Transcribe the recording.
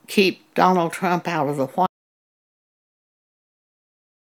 keep Donald Trump out of the White